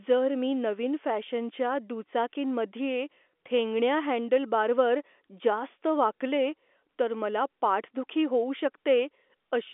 जर मी नवीन फॅशनच्या दुचाकींमध्ये ठेंगण्या हँडलबारवर जास्त वाकले तर मला पाठदुखी होऊ शकते अशी